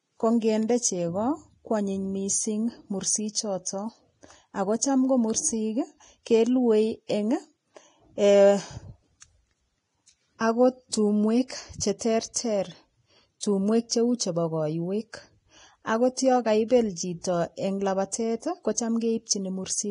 ko ngende cheko koanyiny mising mursichoto ako cham komursik keluei eng akot tumwek cheterter tumwek cheu chebo koiwek akot yo kaibel chito eng labatet kocham keipchini mursik